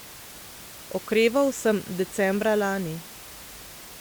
Okreval sem decembra lani.